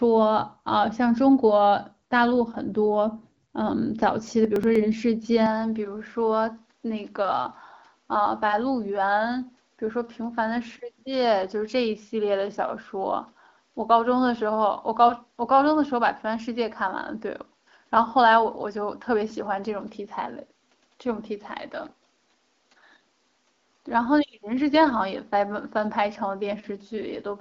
说啊、呃像中国大陆很多嗯早期的，比如说《人世间》，比如说那个啊《白鹿原》，比如说《平凡的世界》，就是这一系列的小说。我高中的时候，我高我高中的时候把《平凡世界》看完了，对，然后后来我我就特别喜欢这种题材类，这种题材的。然后那个《人世间》好像也翻翻拍成了电视剧，也都